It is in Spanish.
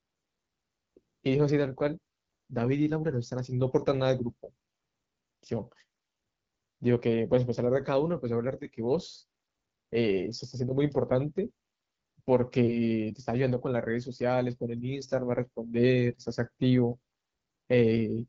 Y dijo así tal cual, David y Laura no están haciendo, no aportan nada al grupo. Yo digo que, pues, pues hablar de cada uno, pues hablar de que vos eh, se está haciendo muy importante porque te está ayudando con las redes sociales, con el Instagram, va a responder, estás activo, eh,